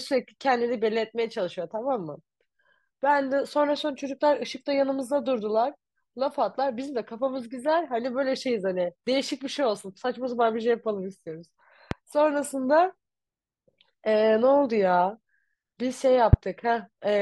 sürekli kendini belli etmeye çalışıyor tamam mı? Ben de sonra sonra çocuklar ışıkta yanımızda durdular. Laf atlar. Bizim de kafamız güzel. Hani böyle şeyiz hani. Değişik bir şey olsun. Saçma sapan bir şey yapalım istiyoruz. Sonrasında eee, ne oldu ya? Bir şey yaptık. Heh, Eee,